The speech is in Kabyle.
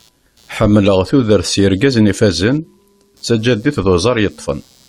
Ḥemmleɣ tudert s yergazen ifazen, d tjaddit d uẓar yeṭṭfen.